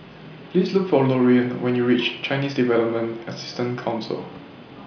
Please Look For Lorean when YOU REACH Chinese Development Assistance Council